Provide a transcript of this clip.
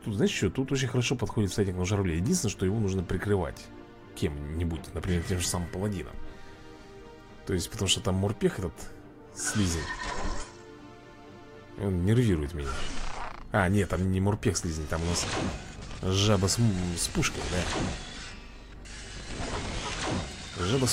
знаешь что, тут очень хорошо подходит всадник на журавле Единственное, что его нужно прикрывать Кем-нибудь, например, тем же самым паладином То есть, потому что там морпех этот Слизень Он нервирует меня А, нет, там не морпех слизень Там у нас жаба с, с пушкой, да Жаба с